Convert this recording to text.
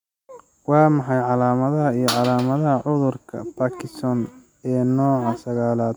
Waa maxay calaamadaha iyo calaamadaha cudurka Parkinson ee nooca sagalad?